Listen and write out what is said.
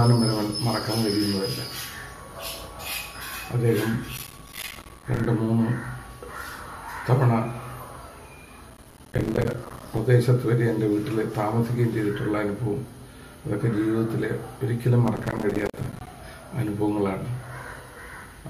വരെ മറക്കാൻ കഴിയുന്നതല്ല അദ്ദേഹം രണ്ട് മൂന്ന് തവണ എൻ്റെ പ്രദേശത്ത് വരെ എൻ്റെ വീട്ടിൽ താമസിക്കുകയും ചെയ്തിട്ടുള്ള അനുഭവം അതൊക്കെ ജീവിതത്തിൽ ഒരിക്കലും മറക്കാൻ കഴിയാത്ത അനുഭവങ്ങളാണ്